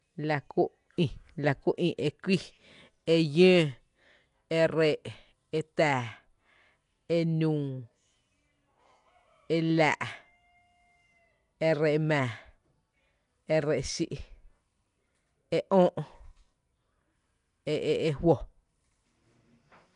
La kú ï, la kú ï e kuíí, e llǿǿ, e rree’, e tⱥⱥ, e nüü, e laa’ e rree’ mⱥⱥ e rree’ xí’, e öö’ e( e e fó.